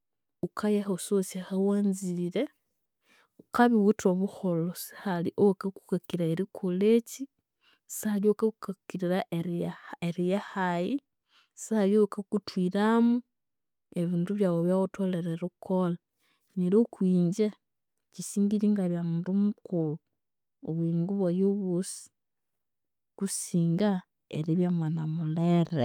ghukaya ahosihosi ahawanzire, ghukabya ighuwithe obuholho, sihali oyukakukakiraya erikolhakyi, sihali eyukakukakiraya eriya hayi, sihali eyikakuthwiramu ebindu byaghu ebyaghutholere erikolha. Neryo okwinje, kyisingire ingabya mundu mukulhu obuyingo bwayi obwosi kusinga eribya mwanamulere.